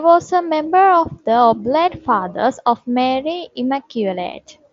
was a member of the Oblate Fathers of Mary Immaculate.